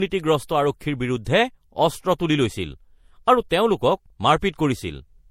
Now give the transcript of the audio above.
দুৰ্নীতিগ্ৰস্ত আৰক্ষীৰ বিৰুদ্ধে অস্ত্ৰ তুলি লৈছিল আৰু তেওঁলোকক মাৰপিট কৰিছিল।